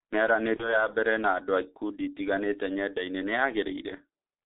Mĩaranĩrĩo mbere na andu a ikundi itiganĩte nyendainĩ nĩyagereire?